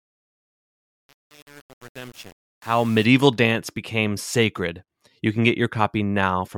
author of Ringleaders of Redemption How Medieval Dance Became Sacred. You can get your copy now from